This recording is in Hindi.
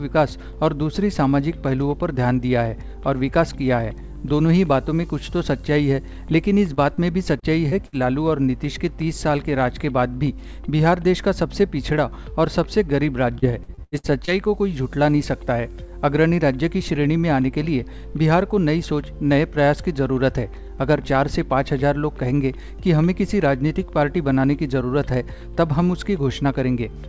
विकास और दूसरी सामाजिक पहलुओं पर ध्यान दिया है और विकास किया है दोनों ही बातों में कुछ तो सच्चाई है लेकिन इस बात में भी सच्चाई है कि लालू और नीतीश के 30 साल के राज के बाद भी बिहार देश का सबसे पिछड़ा और सबसे गरीब राज्य है इस सच्चाई को कोई झुटला नहीं सकता है अग्रणी राज्य की श्रेणी में आने के लिए बिहार को नई सोच नए प्रयास की ज़रूरत है अगर चार से पाँच हज़ार लोग कहेंगे कि हमें किसी राजनीतिक पार्टी बनाने की ज़रूरत है तब हम उसकी घोषणा करेंगे